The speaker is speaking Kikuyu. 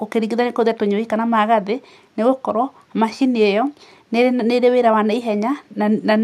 ũkĩringithania kũhũthĩra tũnyoi kana magathĩ, nĩ gũkorwo macini ĩyo nĩ ĩrĩ wĩra wa naihenya na